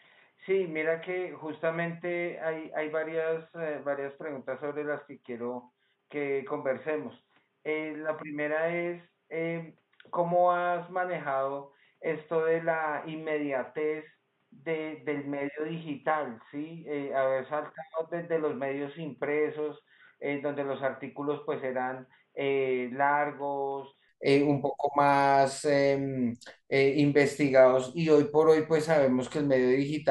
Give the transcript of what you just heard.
Sí, mira que justamente hay, hay varias, eh, varias preguntas sobre las que quiero que conversemos. Eh, la primera es, eh, ¿cómo has manejado esto de la inmediatez de- del medio digital? ¿Sí? Eh, haber saltado desde los medios impresos, eh, donde los artículos pues eran eh, largos, eh, un poco más... em, eh, investigados y hoy por hoy pues sabemos que el medio digital,